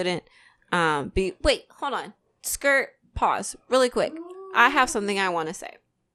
shouldn't um, be wait hold on skirt pause really quick i have something i want to say